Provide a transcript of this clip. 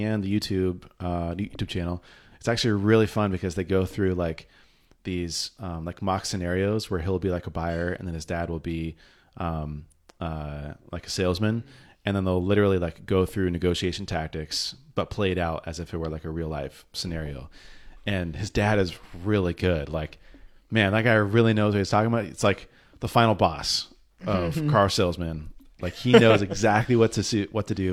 and the YouTube uh, YouTube channel. It's actually really fun because they go through like these um, like mock scenarios where he'll be like a buyer and then his dad will be um, uh, like a salesman, and then they'll literally like go through negotiation tactics but played out as if it were like a real life scenario. And his dad is really good. Like man, that guy really knows what he's talking about. It's like the final boss of car salesman. Like he knows exactly what to see, what to do,